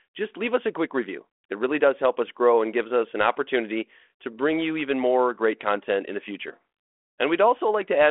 just leave us a quick review. It really does help us grow and gives us an opportunity to bring you even more great content in the future. And we'd also like to ask